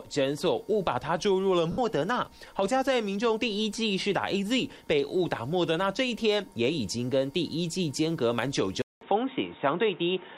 诊所误把他注入了莫德纳。好在民众第一剂是打 A Z，被误打莫德纳这一天也已经跟第一剂间隔满九周，风险相对低，